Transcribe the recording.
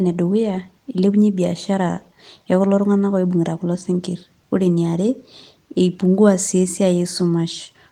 ene dukuya ilepunye, biashara ekulo tunganak oibung'ita kulo sinkir, ore eniare, ei pungua sii esiai esumash